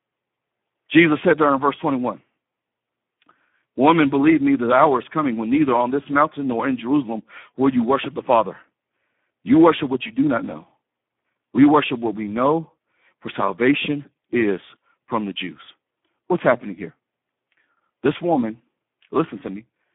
Jesus said there in verse 21 Woman, believe me, the hour is coming when neither on this mountain nor in Jerusalem will you worship the Father. You worship what you do not know. We worship what we know, for salvation is from the Jews. What's happening here? This woman, listen to me,